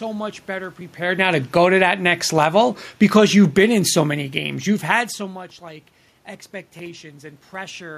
much better prepared now to go to that next level because you've been in so many games. You've had so much like expectations and pressure.